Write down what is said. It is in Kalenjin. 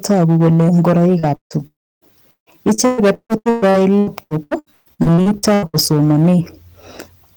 kotogu kole ingoroiik ab sugul icheget kotindoo laptop, nimetoi kosomonen